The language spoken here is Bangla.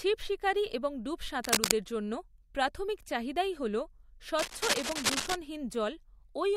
ছিপ শিকারী এবং ডুব সাঁতারুদের জন্য প্রাথমিক চাহিদাই হল স্বচ্ছ এবং দূষণহীন জল ঐ